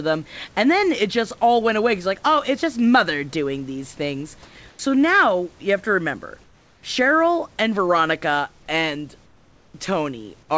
them, and then it just all went away. Cause like, oh, it's just mother doing these things. So now you have to remember, Cheryl and Veronica and Tony